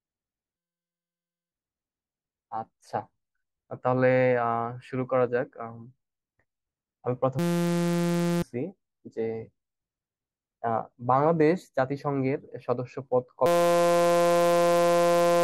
আচ্ছা তাহলে আহ শুরু করা যাক আম, আমি প্রথম করতেছি যে আহ বাংলাদেশ জাতিসংঘের সদস্য পদ কবে